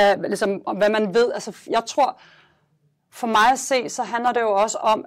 ligesom, hvad man ved. Altså, jeg tror, for mig at se, så handler det jo også om